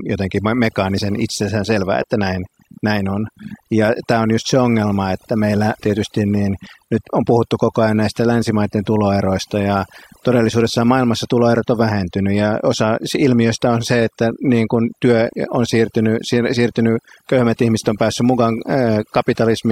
jotenkin mekaanisen itsensä selvää, että näin, näin on. Ja tämä on just se ongelma, että meillä tietysti niin nyt on puhuttu koko ajan näistä länsimaiden tuloeroista ja todellisuudessa maailmassa tuloerot on vähentynyt ja osa ilmiöstä on se, että niin kun työ on siirtynyt, siirtynyt köyhemmät ihmiset on päässyt mukaan kapitalismiin